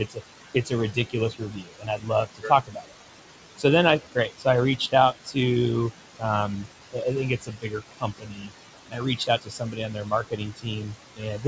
it's a it's a ridiculous review, and I'd love to sure. talk about it." So then I great. So I reached out to um, I think it's a bigger company, and I reached out to somebody on their marketing team. And this is